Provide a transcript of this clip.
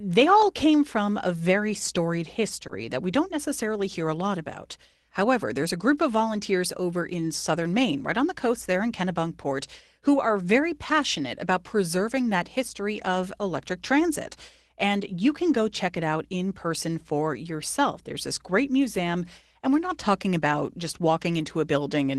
they all came from a very storied history that we don't necessarily hear a lot about. However, there's a group of volunteers over in southern Maine, right on the coast there in Kennebunkport, who are very passionate about preserving that history of electric transit. And you can go check it out in person for yourself. There's this great museum, and we're not talking about just walking into a building